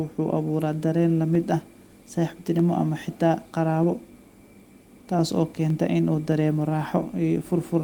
wuxu abura dareen lamid ah saxiptinima ama Hita qarabo taaso kenta inu dareman raaxo iyo furfurnan